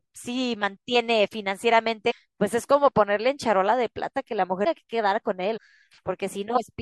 sí mantiene financieramente, pues es como ponerle en charola de plata que la mujer tenga que quedar con él, Porque si no, pues